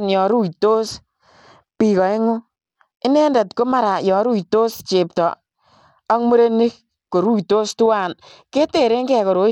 yon ruitos bik oengu inendet ko maran yon ruitos chepto ak murenik koruitos twan keterengee